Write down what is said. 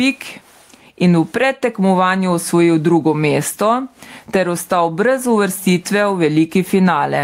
Špik in v predtekmovanju osvojil drugo mesto ter ostal brez uvrstitve v veliki finale.